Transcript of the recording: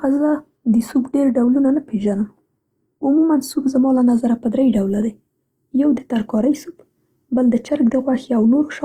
زه د سوپ ډېر ډولونه نه پېژنم. عموما سوپ زما له نظره په درې ډوله دی. یو د ترکارۍ سوپ بل د چرګ د غوښې او نورو